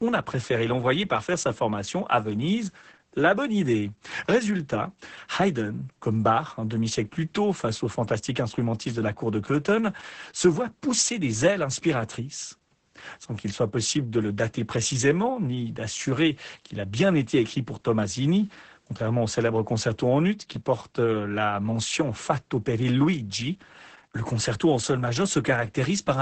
On a préféré l'envoyer par faire sa formation à Venise, la bonne idée. Résultat, Haydn, comme Bach un demi-siècle plus tôt face au fantastique instrumentiste de la cour de Köthen, se voit pousser des ailes inspiratrices. Sans qu'il soit possible de le dater précisément, ni d'assurer qu'il a bien été écrit pour Tomasini, contrairement au célèbre concerto en ut qui porte euh, la mention Fatto per Luigi, le concerto en sol majeur se caractérise par